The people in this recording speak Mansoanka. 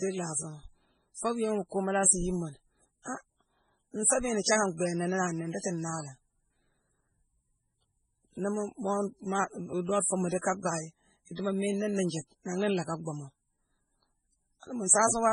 ndii ilaasi moo. Foo wiima mu kuuma laasa yiimoni: an nsaaméne ithiackame bhééna néénangh nnéé ndiiti naala ghi? Nii-mu-moo-maa-doode fuune mu dii ka bhaayi, idiimo miine niina njiick nanghna nlacka bhuumoo. Ani mu nsaasi